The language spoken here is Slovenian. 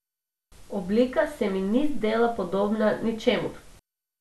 Oblika se mi ni zdela podobna ničemur.